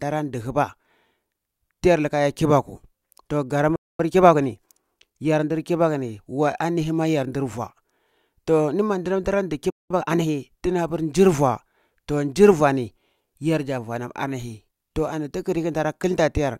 antar dhuhuba tiyar likla ye kiɓaku ts garamur kibaku ni yar ndir kibaku ni wa anihi ma yar ndir vua, tsh ini mandinam tara ndi kiɓaku anihi tini hapur jir vuah, to njir vua ni yarja vue nam anihi to ani tikdi ki tara ƙinta tiyar